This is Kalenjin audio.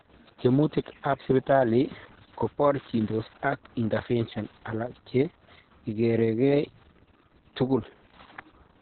Tyemutik ab sipitali kobarchindos ak interventions alak che lkeregei tugul